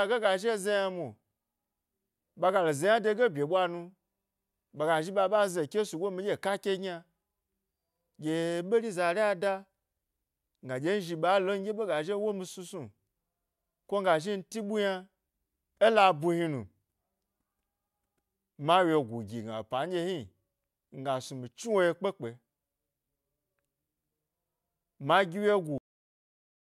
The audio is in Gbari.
dage ga zhi wo ze yna mwo ɓaga lo ze yna, dege e bye ɓwa nu ɓa ɓa za ke mi ɗye ka ke gyna ɗye ɓeri zari da gna nzhi ɓa lon mi ɗye ɓe ga zhi wo wo misnusnu ko ngazhi ntiɓu yna ela bu hninu ma wyegu gi gne ɗye epa nɗye hni nga snu mi chni wo ye kpe kpe, ma gi wyeguma